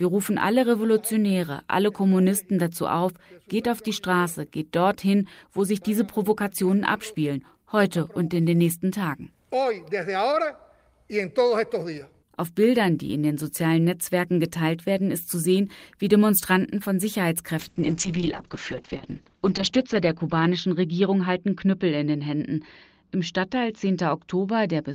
Wir rufen alle Revolutionäre, alle Kommunisten dazu auf, geht auf die Straße, geht dorthin, wo sich diese Provokationen abspielen, heute und in den nächsten Tagen. Auf Bildern, die in den sozialen Netzwerken geteilt werden, ist zu sehen, wie Demonstranten von Sicherheitskräften in Zivil abgeführt werden. Unterstützer der kubanischen Regierung halten Knüppel in den Händen. Im Stadtteil 10. Oktober, der